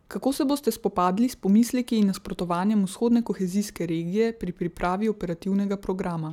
Kako se boste spopadli s pomisleki in nasprotovanjem vzhodne kohezijske regije pri pripravi operativnega programa?